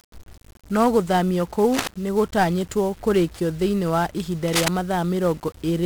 No gũthamio kũu nĩgũtanyĩtwo kũrĩkio thĩiniĩ wa ihinda rĩa mathaa mĩrongo ĩrĩ